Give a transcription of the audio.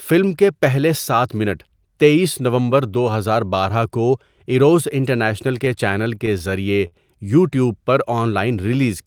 film کے پہلے سات منٹ تٮٔیس نومبر دو ہزار بارہ کو ایروس انٹرنیشنل کے چینل کے ذریعے یوٹیوب پر آن لائن ریلیز